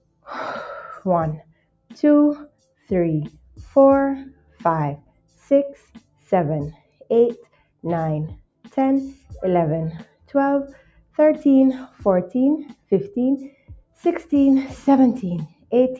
One, two, three, four, five, six, seven, eight, nine, 10, 11, 12, 13, 14, 15, 16, 17,